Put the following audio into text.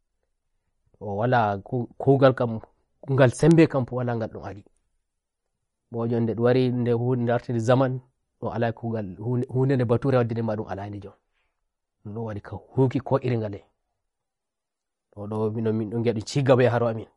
wala "ku kugal" kamngal sembe kam fu wala ngal ndum alimbo njon nde ndon wari nde hunde wartiri zamanndun ndalayi kugal hun nde nde balurewaddi nden ma ndun ndalayi nde njonndun ndon wadi ga huki ko iri ngaleto minon min ndon ngi'a ndun cigaba e hoje